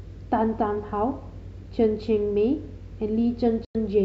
Tan Tarn How Chen Cheng Mei and Lee Zhen Zhen